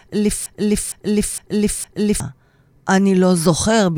לפני אני לא זוכר